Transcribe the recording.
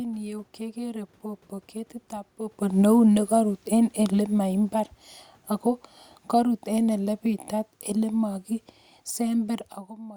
en yuh, kegeere paipai neunekorut en olemaimbar ako koruut en elepita ele makisember ako